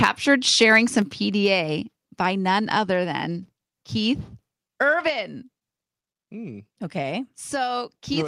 captured sharing some PDA by none other than Keith Urban. Mm. Okay. So Keith